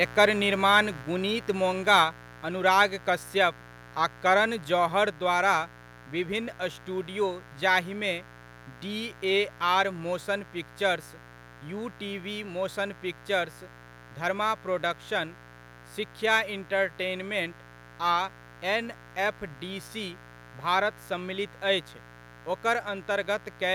एकर निर्माण गुणीत मोङ्गा, अनुराग कश्यप आ करण जौहर द्वारा विभिन्न स्टुडियो जाहिमे DAR. Motion pictures, UTV. Motion pictures, Dharma production, Sikhya entertainment आ एन.एफ.डी.सी. भारत सम्मिलित अछि, ओकर अन्तर्गत कयल